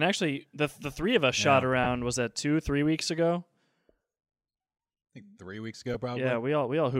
actually, the the three of us yeah. shot around was that two three weeks ago. I think three weeks ago, probably. Yeah, we all we all